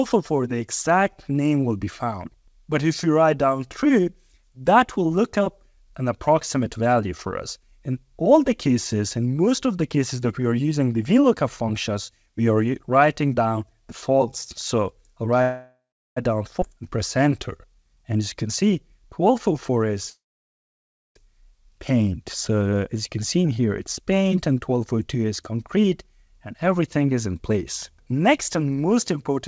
1204, the exact name will be found. But if you write down true, that will look up an approximate value for us. In all the cases, in most of the cases that we are using the VLOOKUP functions, we are writing down the false. So I'll write down false and press enter. And as you can see, 1204 is paint. So as you can see in here, it's paint and 1202 is concrete and everything is in place. Next and most important